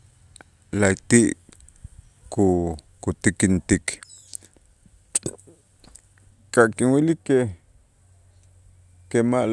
la'ayti' ku- kutikintik, ka' kinwilik que que ma'lo'